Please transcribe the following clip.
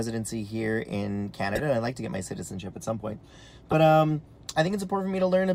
residency here in Canada, and I'd like to get my citizenship at some point. But um, I think it's important for me to learn a